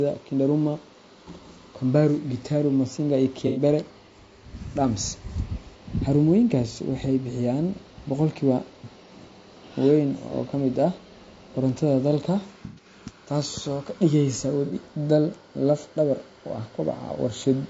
Kindaruma, Kamburu, Gitaru, Masinga, iyo Kiambere Dams. Xarumooyinkaas waxay bixiyaan boqolkiiba weyn oo ka mid ah korontada dalka, taasoo ka dhigeysa wabiga laf-dhabar u ah koboca